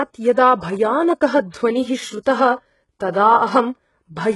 यदा भयानकः ध्वनिः श्रुतः तदा अहम्